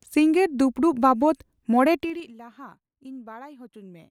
ᱥᱤᱸᱜᱟᱹᱲ ᱫᱩᱯᱩᱲᱩᱵ ᱵᱟᱵᱚᱫ ᱢᱚᱬᱮ ᱴᱤᱬᱤᱡ ᱞᱟᱦᱟ ᱤᱧ ᱵᱟᱰᱟᱭ ᱦᱚᱪᱚᱤᱧ ᱢᱮ